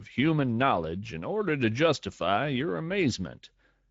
human knowledge in order to justify your amazement.